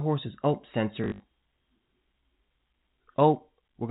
horses. Oh, censored. Oh, we're going